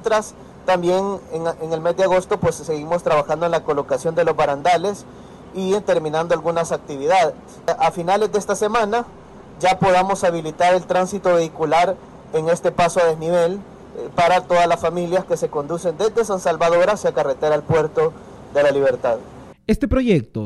mientras también en, el mes de agosto pues seguimos trabajando en la colocación de los barandales y terminando algunas actividades. A finales de esta semana ya podamos habilitar el tránsito vehicular en este paso a desnivel eh, para todas las familias que se conducen desde San Salvador hacia carretera al puerto de la libertad. Este proyecto